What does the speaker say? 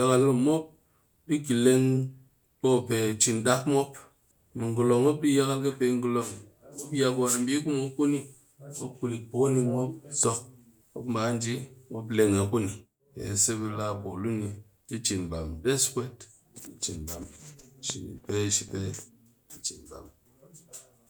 puu luu ni mɨ ngolon war bi ku mop kuni mop zok mop ba nje leng a kuni.